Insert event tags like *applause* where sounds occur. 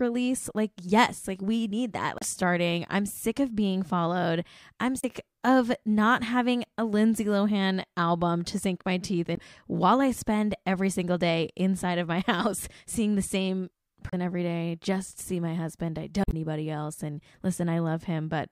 release. Like, yes, like we need that. starting, I'm sick of being followed, I'm sick of not having a Lindsay Lohan album to sink my teeth while I spend every single day inside of my *laughs* house seeing the same person every day. just see my husband. I don't anybody else. And listen, I love him, but